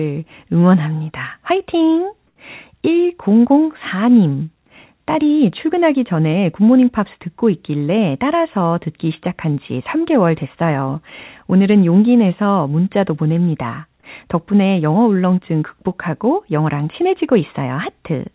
응원합니다. 화이팅! 1004님. 딸이 출근하기 전에 굿모닝 팝스 듣고 있길래 따라서 듣기 시작한 지 3개월 됐어요. 오늘은 용기 내서 문자도 보냅니다. 덕분에 영어 울렁증 극복하고 영어랑 친해지고 있어요. 하트.